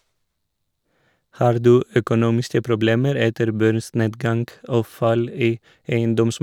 - Har du økonomiske problemer etter børsnedgang og fall i eiendomsmarkedet?